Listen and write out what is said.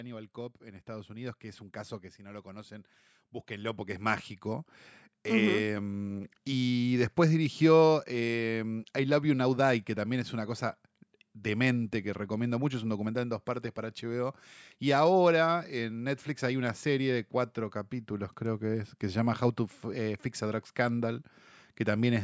Cannibal Cop en Estados Unidos, que es un caso que si no lo conocen, búsquenlo porque es mágico. Em, y después dirigió em, I Love You Now Die, que también es una cosa demente que recomiendo mucho, es un documental en dos partes para HBO. Y ahora en Netflix hay una serie de cuatro capítulos, creo que es, que se llama How to eh, Fix a Drug Scandal que también es